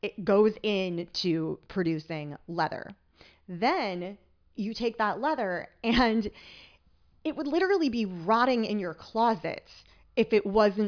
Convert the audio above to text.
it goes into producing leather. Then you take that leather and it would literally be rotting in your closet if it wasn't